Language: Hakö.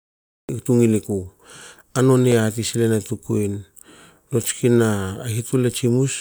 tu ngil iku. a nonie yati sil a tukui yen. notsikina hitul a tsimus